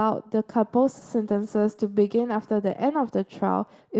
allowed the couple's sentences to begin after the end of the trial